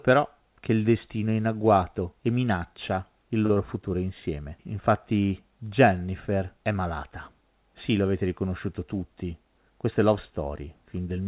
però che il destino è in agguato e minaccia il loro futuro insieme. Infatti Jennifer è malata. Sì, lo avete riconosciuto tutti. Questo è Love Story, film del